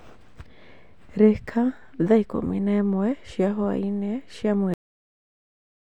Rika thaa ikũmi na ĩmwe cia hwaĩinĩ cia mweri